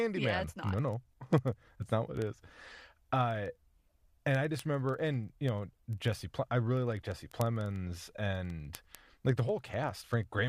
Candyman. Yeah, it's not. No, no, it's not what it is. Uh, and I just remember, and you know Jesse, Ple- I really like Jesse Plemons and like the whole cast, Frank Graham